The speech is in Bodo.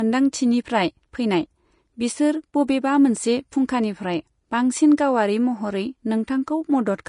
मोन्दांथिनिफ्राय फैनाय, बिसोर बबेबा मोनसे फुंखानिफ्राय बांसिन गावारि महरै नोंथांखौ मदद